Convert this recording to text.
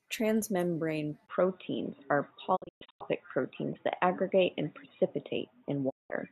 Transmembrane proteins are polytopic proteins that aggregate and precipitate in water.